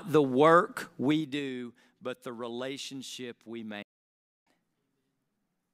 the work we do, but the relationship we maintain.